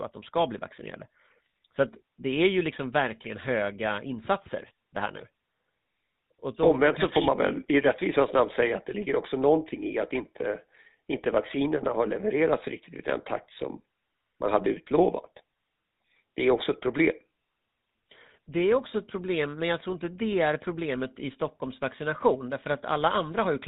att de ska bli vaccinerade. Så att det är ju liksom verkligen höga insatser det här nu. Och då... Omvänt så får man väl i rättvisans namn säga att det ligger också någonting i att inte inte vaccinerna har levererats riktigt i den takt som man hade utlovat. Det är också ett problem. Det är också ett problem, men jag tror inte det är problemet i Stockholms vaccination därför att alla andra har ju